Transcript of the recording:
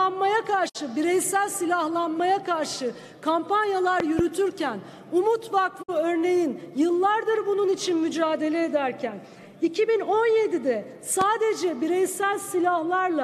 karşı, bireysel silahlanmaya karşı kampanyalar yürütürken, Umut Vakfı örneğin yıllardır bunun için mücadele ederken, 2017'de sadece bireysel silahlarla